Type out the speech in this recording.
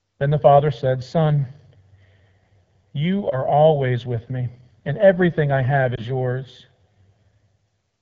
Then the father said, Son, you are always with me, and everything I have is yours.